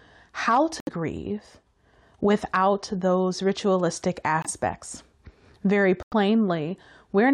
how to grieve without those ritualistic aspects. Very plainly, we're